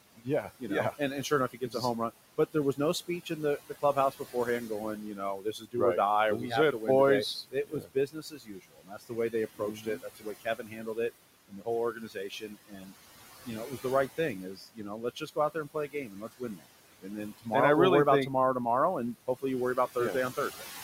Yeah, you know, yeah. And, and sure enough, he gets a home run. But there was no speech in the, the clubhouse beforehand going, you know, this is do right. or die, or we have it, to win boys. today. It yeah. was business as usual, and that's the way they approached mm-hmm. it. That's the way Kevin handled it, and the whole organization. And you know, it was the right thing. Is you know, let's just go out there and play a game, and let's win one. And then tomorrow, and I really we'll worry think, about tomorrow, tomorrow, and hopefully you worry about Thursday yeah. on Thursday.